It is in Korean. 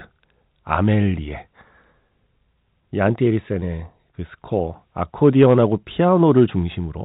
아멜리에 이 안티 에리센의 그 스코어 아코디언하고 피아노를 중심으로